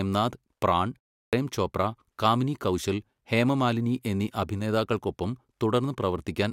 പ്രേംനാഥ്, പ്രാൺ, പ്രേം ചോപ്ര, കാമിനി കൗശൽ, ഹേമമാലിനി എന്നീ അഭിനേതാക്കൾക്കൊപ്പം തുടർന്ന് പ്രവർത്തിക്കാൻ